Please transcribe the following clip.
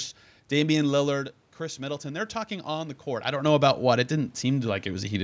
Damian Lillard, Khris Middleton. They're talking on the court. I don't know about what. It didn't seem like it was a heated